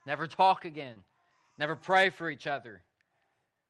never talk again, never pray for each other.